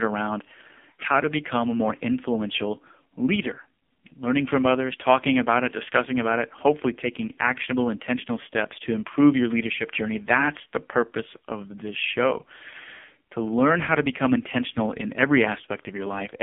around how to become a more influential leader. Learning from others, talking about it, discussing about it, hopefully taking actionable, intentional steps to improve your leadership journey. That's the purpose of this show. To learn how to become intentional in every aspect of your life,